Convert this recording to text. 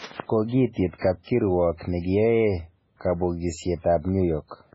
Kogiitit kapkiruok negiyoe kapogisiet ab New York.